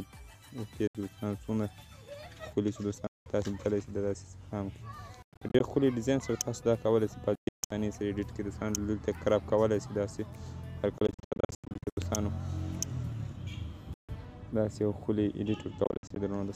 وکړئ دوستانو څومره ښکلي چې دوستانو تاسو دللی سي داسې هم کړئ په ډېر ښکلي ډیزاین سره تاسو دا کولی سئ په دې اسانۍ سره ایډیټ کړئ دوستانو دلته کراب کولی سئ داسې هر کله چې تا داسې کړي که دوستانو داسې یو ښکلي ایډیټ ورکولی سئ درنو